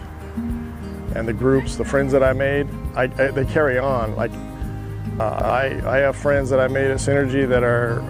and the groups, the friends that I made, I, I, they carry on. Like uh, I, I have friends that I made at Synergy that are,